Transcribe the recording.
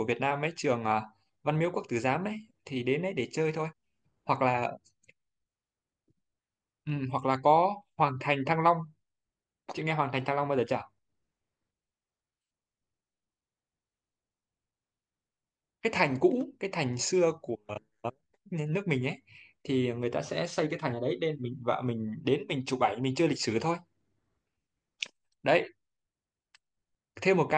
Việt Nam ấy trường à, Văn Miếu Quốc Tử Giám ấy thì đến đấy để chơi thôi hoặc là ừm, hoặc là có Hoàng Thành Thăng Long chị nghe Hoàng Thành Thăng Long bao giờ chưa cái thành cũ cái thành xưa của ờ, nước mình ấy thì người ta sẽ xây cái thành ở đấy nên mình vợ mình đến mình chụp ảnh mình chưa lịch sử thôi đấy thêm một cái